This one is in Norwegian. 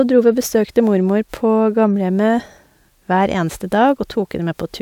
dro vi og besøkte mormor på gamlehjemmet hver eneste dag og tok henne med på